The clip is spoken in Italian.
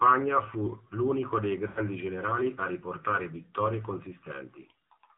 Spagna fu l'unico dei grandi generali a riportare vittorie consistenti.